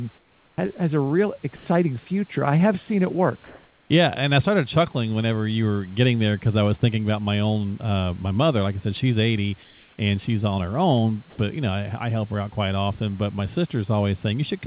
has, has a real exciting future. I have seen it work. Yeah, and I started chuckling whenever you were getting there because I was thinking about my own, uh, my mother. Like I said, she's 80 and she's on her own, but you know, I, I, help her out quite often. But my sister's always saying, You should